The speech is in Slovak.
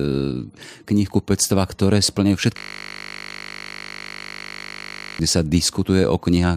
knihkupectva, ktoré splňajú všetky kde sa diskutuje o knihách,